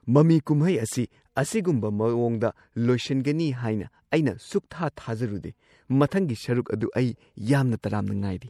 ꯃꯃꯤ ꯀꯨꯝꯍꯩ ꯑꯁꯤ ꯑꯁꯤꯒꯨꯝꯕ ꯃꯑꯣꯡꯗ ꯂꯣꯏꯁꯤꯟꯒꯅꯤ ꯍꯥꯏꯅ ꯑꯩꯅ ꯁꯨꯛꯊꯥ -ꯊꯥꯖꯔꯨꯗꯦ꯫ ꯃꯊꯪꯒꯤ ꯁꯔꯨꯛ ꯑꯗꯨ ꯑꯩ ꯌꯥꯝꯅ ꯇꯔꯥꯝꯅ ꯉꯥꯏꯔꯤ꯫